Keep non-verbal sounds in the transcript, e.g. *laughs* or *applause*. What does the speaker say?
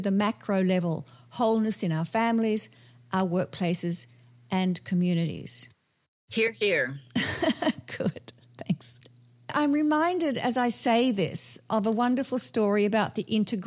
the macro level wholeness in our families, our workplaces, and communities. Here, here. *laughs* Good. Thanks. I'm reminded as I say this of a wonderful story about the